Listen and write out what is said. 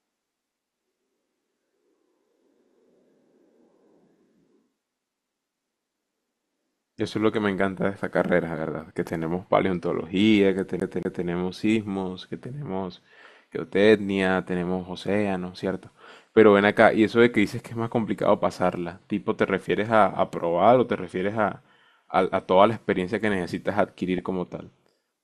Eso es lo que me encanta de esta carrera, la ¿verdad? Que tenemos paleontología, que tenemos sismos, que tenemos geotecnia, tenemos océanos, ¿cierto? Pero ven acá, y eso de que dices que es más complicado pasarla, tipo, ¿te refieres a, a probar o te refieres a, a, a toda la experiencia que necesitas adquirir como tal?